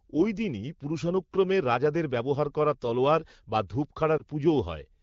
ওই দিনই পুরুষানুক্রমে রাজাদের ব্যবহার করা তলোয়ার বা ধূপখাড়ার পুজোও হয়